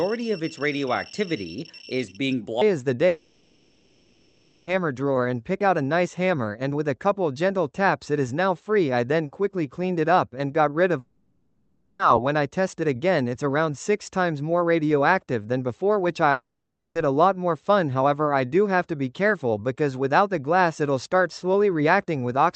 of its radioactivity is being blocked. Today is the day hammer drawer and pick out a nice hammer and with a couple gentle taps it is now free I then quickly cleaned it up and got rid of now when I test it again it's around 6 times more radioactive than before which I it a lot more fun however I do have to be careful because without the glass it'll start slowly reacting with